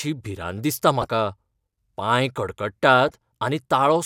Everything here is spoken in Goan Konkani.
भिरांत दिसता म्हाका. पांय कडकडटात आनी ताळो